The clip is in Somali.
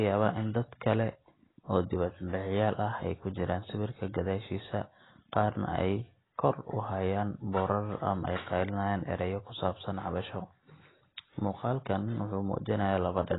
yaabaa in dad kale oo dibadbaxayaal ah ay ku jiraan sawirka gadaashiisa, qaarna ay kor u hayaaan boorar ama ay qaylinayaan erayo ku saabsan cabasho. Muuqaalkan wuxuu muujinayaa laba